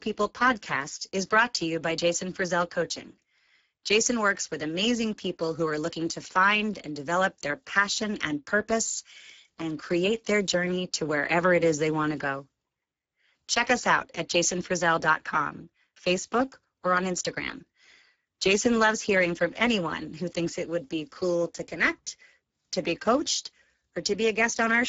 People podcast is brought to you by Jason Frazell Coaching. Jason works with amazing people who are looking to find and develop their passion and purpose and create their journey to wherever it is they want to go. Check us out at jasonfrazell.com, Facebook, or on Instagram. Jason loves hearing from anyone who thinks it would be cool to connect, to be coached, or to be a guest on our